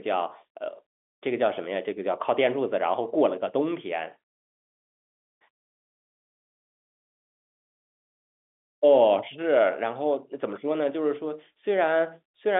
叫呃，这个叫什么呀？这个叫靠电褥子，然后过了个冬天。哦，是，然后怎么说呢？就是说，虽然虽